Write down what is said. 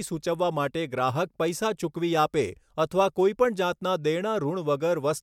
સૂચવવા માટે ગ્રાહક પૈસા ચૂકવી આપે અથવા કોઈપણ જાતના દેણા ૠણ વગર વસ્તુ